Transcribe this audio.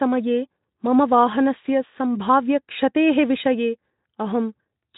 मम वाहनस्य सम्भाव्यक्षतेः विषये अहं